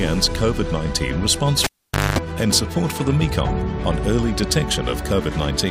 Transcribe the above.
ASEAN's COVID-19 Response and support for the Mekong on early detection of